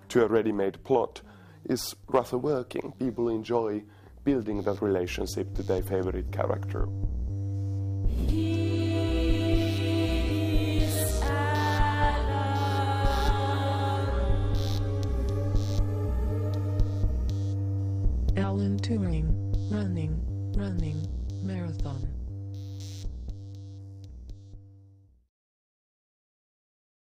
to a ready-made plot is rather working. People enjoy building that relationship to their favorite character. Alan Turing, running, running, marathon.